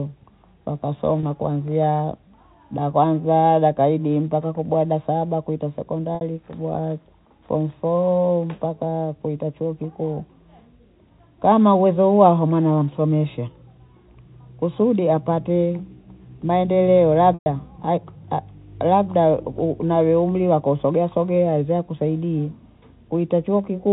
wakasoma kuanzia dakwanza, dakaidi mpaka kubwa da saba, kuita sekondari, kujaaa fomu foo mpaka kuitta chou kikuu, kama uwezo huo hamwana wamsomesha, kusudi apate maendeleo labda a- a- labda u- nawe umri wako usogea sogea hiza kusaidii kuitakiwa kikuu